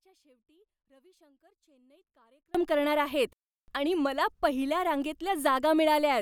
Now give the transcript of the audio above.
करणार आहेत आणि मला पहिल्या रांगेतल्या जागा मिळाल्यात!